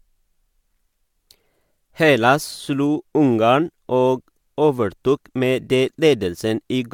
Hellas slo Ungarn, og overtok med det ledelsen i